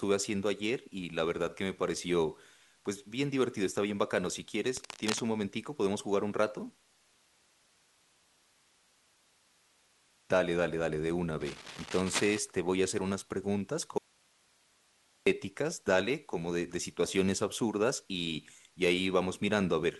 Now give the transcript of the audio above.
estuve haciendo ayer y la verdad que me pareció, pues bien divertido, está bien bacano. Si quieres, tienes un momentico, podemos jugar un rato. Dale, dale, dale, de una ve. Entonces te voy a hacer unas preguntas hipotéticas, dale, como de, de situaciones absurdas y, y ahí vamos mirando. A ver,